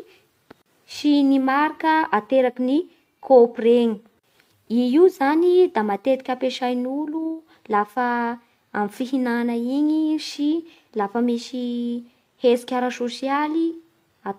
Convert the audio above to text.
sy ny marika ateraky ny kopy regny. I io zany da matetika ampiesan'ny olo lafa amin'ny fihignagna igny sy lafa misy hetsiky ara-sosialy